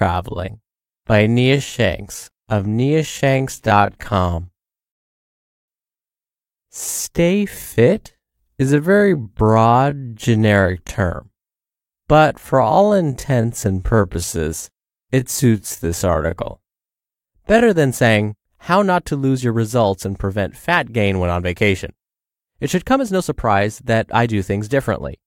Traveling by Nia Shanks of niashanks.com. Stay fit is a very broad, generic term, but for all intents and purposes, it suits this article. Better than saying, how not to lose your results and prevent fat gain when on vacation. It should come as no surprise that I do things differently,